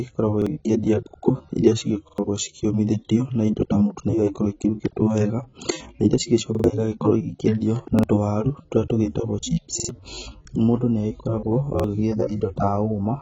ĩgĩkoragwo ĩkĩendia ngũkũ iria cigĩkoragwo cikĩũmithĩtio na indo ta mũtu na igagĩkorwo ikĩrugĩtwo wega na iria cigĩcokaga igagĩkorwo igĩkĩendĩo na tũwaru tũrĩa tũgĩtagwo chips mũndũ nĩ agĩkoragwo agĩgĩetha indo ta homa